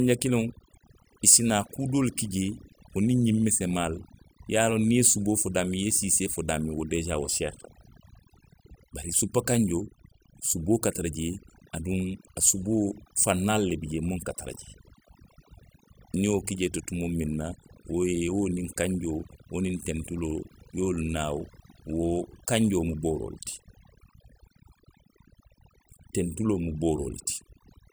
kiliŋo. i si naa kuu doolu ki jee, wo niŋ ňiŋ mesemaalu. I ye a loŋ niŋ i ye suboo fo daamiŋ, i ye siisee fo daamiŋ, wo deesaa wo seerita le. Bari supakanjoo. suboo ka tara jee. Aduŋ a suboo, fannaalu le bi jee miŋ ka tara jee. Niŋ i ye wo ki jee to tumoo minna, wo i ye wo niŋ kanjoo, wo niŋ tentuloo, i ye wolu naawu, wo kanjoo mu booroo le ti. Tentuloo mu booroo le ti.